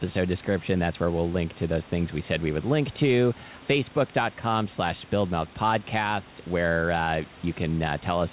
episode description. That's where we'll link to those things we said we would link to. Facebook.com slash spilledmilkpodcast, where uh, you can uh, tell us